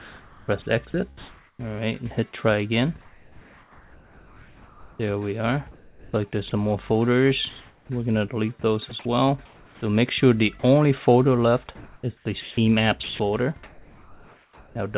press exit. All right, and hit try again. There we are. Looks like there's some more folders. We're gonna delete those as well. So make sure the only folder left is the Steam apps folder. Now